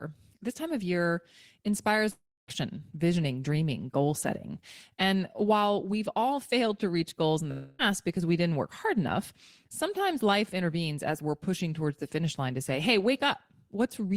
This time of year inspires reflection, visioning, dreaming, goal setting. And while we've all failed to reach goals in past because we didn't work hard enough, sometimes life intervenes as we're pushing towards the finish line to say, hey, wake up. What's